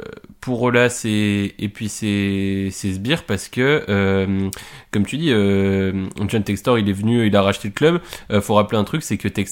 pour et, puis ses, sbires parce que, euh, comme tu dis, euh, John Textor, il est venu, il a racheté le club. Il faut rappeler un truc, c'est que Textor,